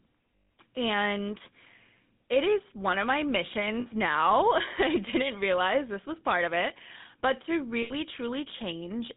And it is one of my missions now. I didn't realize this was part of it, but to really truly change